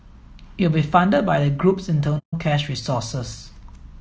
it will be funded by the group's internal cash resources